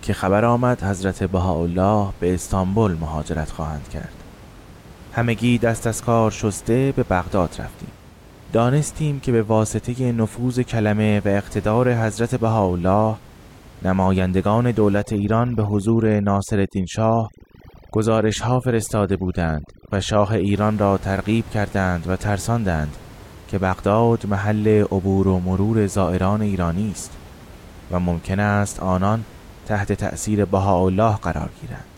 که خبر آمد حضرت بهاءالله به استانبول مهاجرت خواهند کرد. همگی دست از کار شسته به بغداد رفتیم. دانستیم که به واسطه نفوذ کلمه و اقتدار حضرت بهاءالله نمایندگان دولت ایران به حضور ناصرالدین شاه گزارش ها فرستاده بودند و شاه ایران را ترغیب کردند و ترساندند که بغداد محل عبور و مرور زائران ایرانی است و ممکن است آنان تحت تأثیر بهاءالله قرار گیرند.